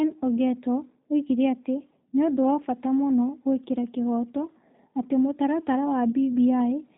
Ogeto oigire atĩ nĩ ũndũ wa bata mũno gwĩkĩra kĩhooto atĩ mũtaratara wa BBI